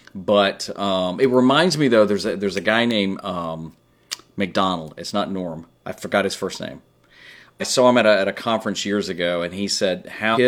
But um, it reminds me though, there's a, there's a guy named um, McDonald. It's not Norm. I forgot his first name. saw him at a, at a conference years ago, and he said how